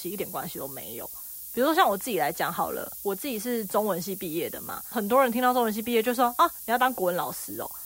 西一点关系都没有。比如说像我自己来讲好了，我自己是中文系毕业的嘛，很多人听到中文系毕业就说啊，你要当国文老师哦。